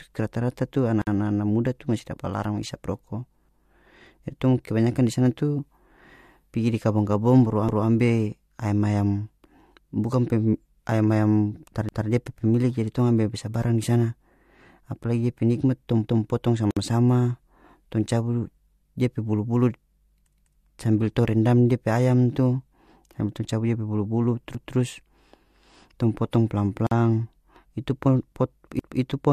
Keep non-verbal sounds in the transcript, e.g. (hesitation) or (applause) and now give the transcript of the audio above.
rata-rata tu ana-ana ana muda tu masi dapa larang ba isap roko jadi tong kebanyakan di sana tu pigi di kabong-kabong baru ambe ayam-ayam bukan (hesitation) ayam-ayam tara dia pe pemilik jadi tong ambe-ambe sabarang di sana apalagi depe nikmat tong potong sama-sama tong cabu dia pe bulu-bulu sambil tong rendam dia pe ayam tu sampe tong cabu dia pe bulu-bulu trus tong potong plang-plang itu (hesitation) pun